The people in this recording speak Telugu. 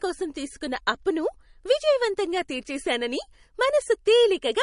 కోసం తీసుకున్న అప్పును విజయవంతంగా తీర్చేశానని మనసు తేలికగా